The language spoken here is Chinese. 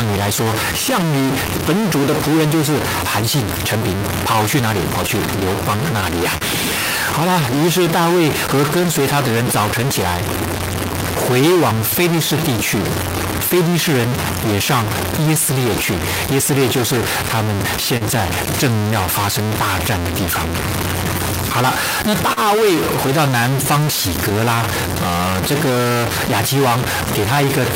羽来说，项羽本主的仆人就是韩信、陈平。跑去哪里？跑去刘邦那里呀！好了，于是大卫和跟随他的人早晨起来，回往非利士地去。非利士人也上耶斯列去，耶斯列就是他们现在正要发生大战的地方。好了，那大卫回到南方喜格拉啊，这个雅集王给他一个地